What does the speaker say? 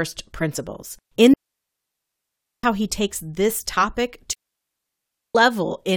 first principles. In how he takes this topic level in